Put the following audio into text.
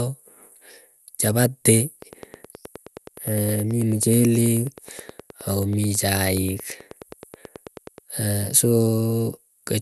chapati, mii muchelek, akomii chaik soo